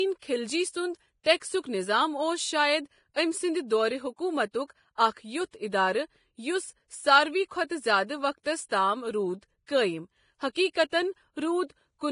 خلجی سُنٛد ٹیکسُک نِظام اوس شایَد أمۍ سٕنٛدِ دورِ حکوٗمتُک اکھ یُتھ اِدارٕ یُس ساروٕے کھۄتہٕ زِیٛادٕ وقتَس تام روٗد قٲیِم، حٔقیقَتَن روٗد